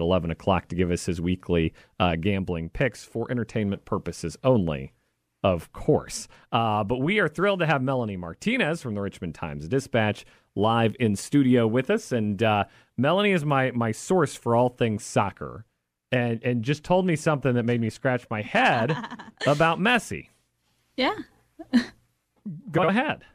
11 o'clock to give us his weekly uh, gambling picks for entertainment purposes only. Of course. Uh, but we are thrilled to have Melanie Martinez from the Richmond Times Dispatch live in studio with us. And uh, Melanie is my, my source for all things soccer and and just told me something that made me scratch my head about Messi. Yeah. Go ahead.